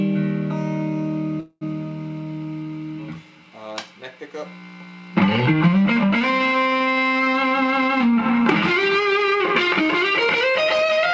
mm mm-hmm. you.